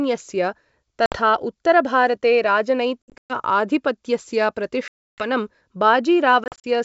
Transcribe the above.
प्राधान्यस्य तथा उत्तरभारते राजनैतिक आधिपत्यस्य प्रतिष्ठापनं बाजीरावस्य